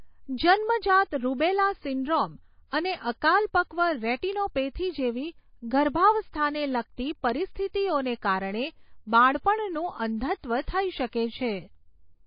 જન્મજાત rubella syndrome અને અકાલપક્વ રેટિનોપેથી જેવી ગર્ભાવસ્થાને લગતી પરિસ્થિતિઓને કારણે બાળપણનું અંધત્વ થઈ શકે છે.